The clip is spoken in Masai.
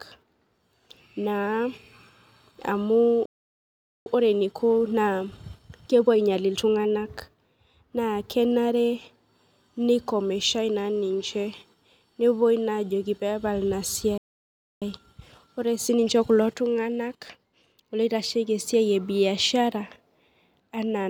naa amu ore eniko naa kepuo ainyial iltung'anak naa kenare neikomeshae naa ninche nepuoi naa ajoki peepal ina siai ore sininche kulo tung'anak loitasheki esiai e biashara anaa